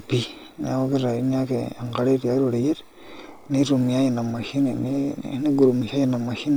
neeku kitayuni ake enkare tiatua oreyiet nitumiyai ina mashini,, nigurumishiai ina mashini